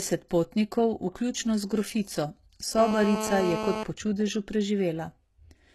potnikov, vključno z grofico, sobarica je kot po čudežu preživela.